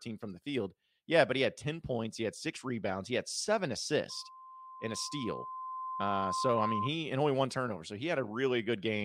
from the field. Yeah, but he had 10 points. He had six rebounds. He had seven assists and a steal. Uh, so, I mean, he and only one turnover. So he had a really good game.